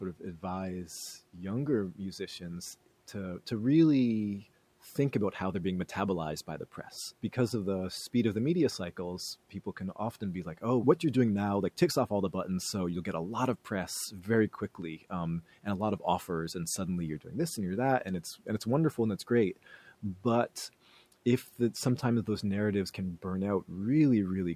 of advise younger musicians to to really think about how they're being metabolized by the press. Because of the speed of the media cycles, people can often be like, oh, what you're doing now like ticks off all the buttons, so you'll get a lot of press very quickly um, and a lot of offers, and suddenly you're doing this and you're that, and it's and it's wonderful and it's great. But if the, sometimes those narratives can burn out really, really